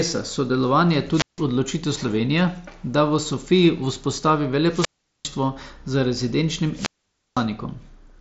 sodelovanja je odločitev Slovenije, da v Sofiji vzpostavi veleposlaništvo z rezidenčnim veleposlanikom.